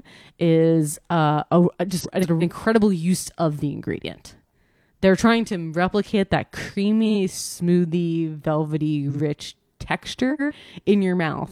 is uh, a, just a, an incredible use of the ingredient. They're trying to replicate that creamy, smoothie, velvety, rich texture in your mouth